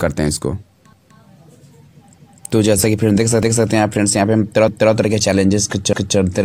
करते हैं इसको तो जैसा कि फ्रेंड्स देख सकते हैं आप फ्रेंड्स यहाँ पे हम तरह तरह के चैलेंजेस चलते